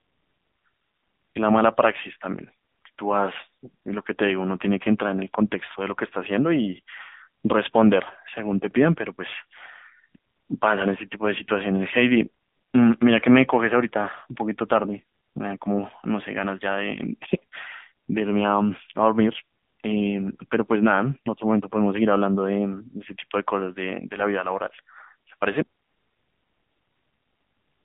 Y la mala praxis también. Que tú vas, y lo que te digo, uno tiene que entrar en el contexto de lo que está haciendo y responder según te pidan, pero pues pasan este tipo de situaciones. Heidi, mm, mira que me coges ahorita un poquito tarde, me da como, no sé, ganas ya de, de irme a, a dormir. Eh, pero pues nada, en otro momento podemos seguir hablando de, de este tipo de cosas de, de la vida laboral. ¿Te parece?